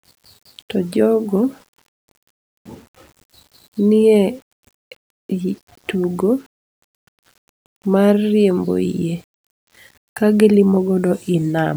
to jogo nie tugo mar riembo yie, kagilimo godo i nam,